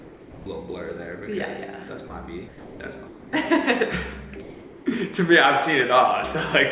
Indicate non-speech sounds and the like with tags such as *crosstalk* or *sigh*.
a little blur there because yeah, yeah. that's my view. That's my view. *laughs* *laughs* to me, I've seen it all. So like